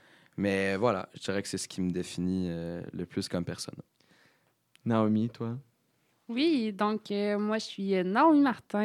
Mais voilà, je dirais que c'est ce qui me définit euh, le plus comme personne. Naomi, toi? Oui, donc euh, moi je suis Naomi Martin,